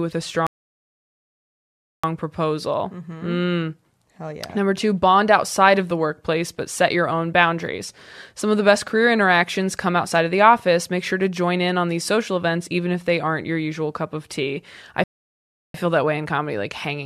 with a strong proposal. Mm-hmm. Mm. Hell yeah. Number two, bond outside of the workplace, but set your own boundaries. Some of the best career interactions come outside of the office. Make sure to join in on these social events, even if they aren't your usual cup of tea. I feel that way in comedy, like hanging